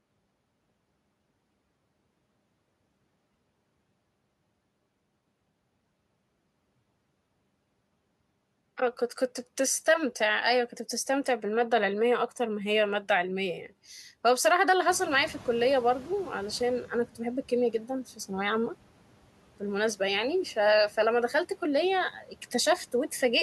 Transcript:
اه كنت كنت بتستمتع ايوه كنت بتستمتع بالماده العلميه اكتر ما هي ماده علميه يعني هو بصراحه ده اللي حصل معايا في الكليه برضو علشان انا كنت بحب الكيمياء جدا في ثانويه عامه بالمناسبه يعني ف... فلما دخلت كليه اكتشفت واتفاجئت